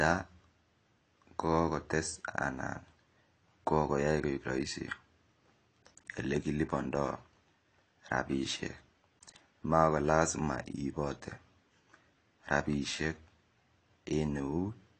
netai ko kokotes anan kokoyai koek raisi olekilipanda rapishek makolasima iipote rapishek en eut